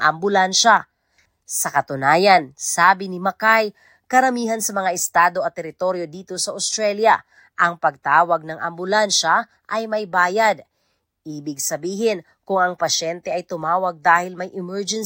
ambulansya. Sa katunayan, sabi ni Makay, karamihan sa mga estado at teritoryo dito sa Australia, ang pagtawag ng ambulansya ay may bayad. Ibig sabihin, kung ang pasyente ay tumawag dahil may emergency,